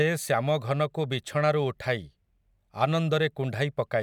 ଶ୍ୟାମଘନକୁ ବିଛଣାରୁ ଉଠାଇ, ଆନନ୍ଦରେ କୁଣ୍ଢାଇ ପକାଇଲା